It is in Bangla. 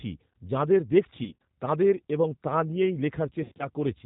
যাঁদের দেখছি, তাঁদের এবং তা নিয়েই লেখার চেষ্টা করেছি